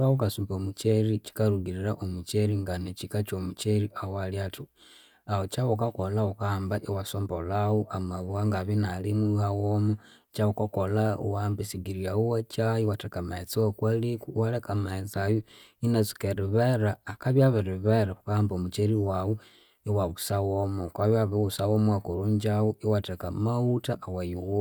wukawukasa okwamukyeri kyikalhukirira omukyeri nganikyika kyo mukyeri owalyathi. Ekyawukahamba wukasombolhawu amabwe awangabya inalimu iwihawoho. Ekyawukakolha iwahamba esigiri yawu iwakyayu, iwatheka amaghetse wo kwaliku iwaleka amaghetse ayu inatsuka eribera. Ababya abiribera iwahamba omukyeri wawu iwa wusawomo. Wukabya wabiwusawomo iwakorongyamu iwatheka amaghutha weyiwulhu